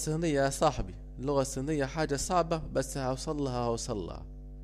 اللغة الصينية يا صاحبي، اللغة الصينية حاجة صعبة بس هوصلها هوصلها